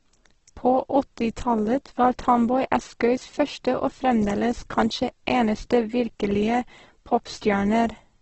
På 80-tallet var Tomboy Askøys første og fremdeles kanskje eneste virkelige popstjerner.